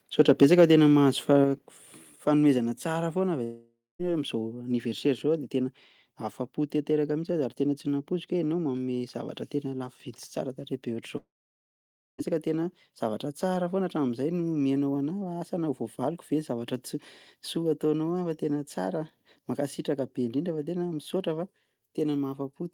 Misaotra betsaka fa tena mahazo fanomezana tsara foana avy indrindra amin'izao aniversera izao dia tena afapo tanteraka mihintsy aho ary tena tsy nampoiziko hoe enao manome zavatra tena lafo vidy sy tsara tarehy be otr'izao betsaka tena zavatra tsara foana hatramizay no nomenao an'ahy asa na ho voavaliko ve ny zavatra soa nataonao ahy fa tena tsara a, mankasitraka be indrindra fa tena misaotra fa tena mahafapo